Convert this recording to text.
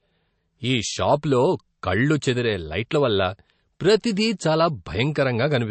ఈ షాప్లో కళ్ళు చెదిరే లైట్ల వల్ల ప్రతిదీ చాలా భయంకరంగా